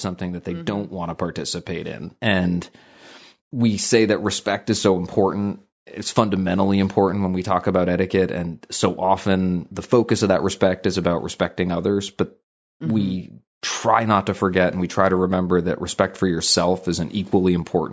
something that they mm-hmm. don't want to participate in. And we say that respect is so important is fundamentally important when we talk about etiquette. And so often the focus of that respect is about respecting others, but mm-hmm. we try not to forget and we try to remember that respect for yourself is an equally important